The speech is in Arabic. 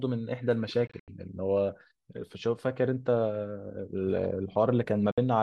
من احدى المشاكل اللي هو شوف فاكر انت ال- الحوار اللي كان ما بيننا